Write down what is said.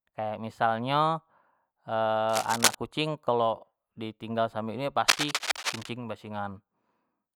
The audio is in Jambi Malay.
kayak misalnyo anak kucing kalo ditinggal samo induknyo pasti kencing basingan